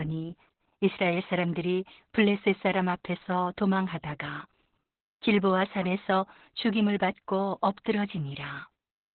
이스라엘 사람들이 블레셋 사람 앞에서 도망하다가 길보아 산에서 죽임을 받고 엎드러지니라.